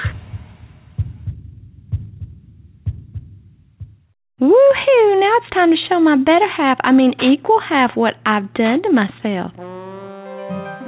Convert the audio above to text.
Woohoo! Now it's time to show my better half, I mean equal half, what I've done to myself.